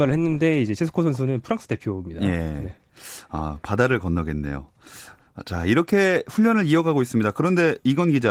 말을 했는데 이제 시스코 선수는 프랑스 대표입니다. 예. 네. 아 바다를 건너겠네요. 자 이렇게 훈련을 이어가고 있습니다. 그런데 이건 기자